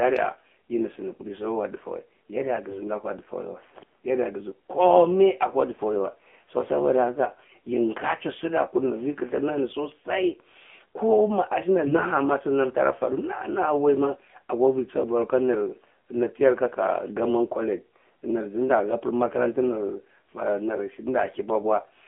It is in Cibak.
dari ar yini ani kuri akwa dfawai yadiya ngai nda akwa dfa wai wae yadiya gz komi akwa dufa. so sabo da haka yingati sdakur irvi kthrnani sosai koma ashna nahama snam tara faru naha naha waima akwa vi tsa bawl kanr tyar kaka government collage nr dnda hapr makaranta nr har nda hiva akwa